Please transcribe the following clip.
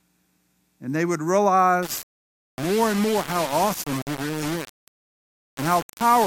And they would realize more and more how awesome he really is and how powerful